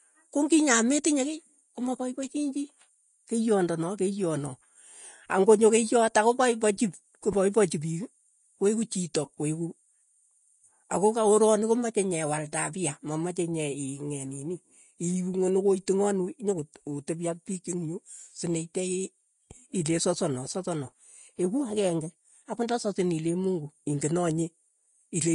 kong'inyo ametinye kiy, komapaipachiin chii, keiyondono, keiyot no, ang'onyo keiyot akopaipachi kopaipachi piik, koeku chito koeku, ako korani komache nyewal tapia, mameche nyeing'et nini, iipu ngo'nokoiting'anu nyokot otepi ak piik eng yu, si neitya ii- ileen soso noo soso no, eku akeng'e akot nda sasin ilechi mungu ingeno inye, ilechi